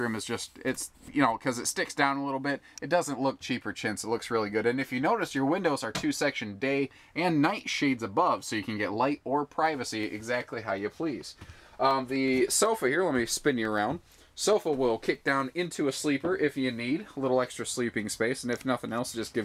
trim is just, it's, you know, because it sticks down a little bit, it doesn't look cheaper chintz. It looks really good. And if you notice, your windows are two-section day and night shades above, so you can get light or privacy exactly how you please. Um, the sofa here, let me spin you around. Sofa will kick down into a sleeper if you need a little extra sleeping space, and if nothing else, it just gives